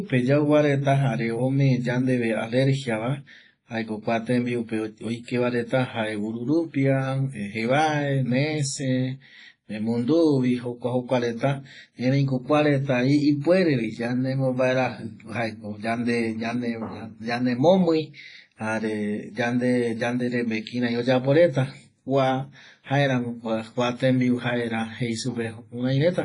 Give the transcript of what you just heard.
oava reta jaeko ome yande alergiava jaeko kua tembiupe oike varetra jae ururupia, jevae, nese, munduvi jokujokua reta ereiko kua reta ipuerevi yandembovaerajƚ jaeko yande ñanemomƚi jare yande rembe kirai oyapo reta kua jaeramoko kua tembiu jaera jei supe jukurai reta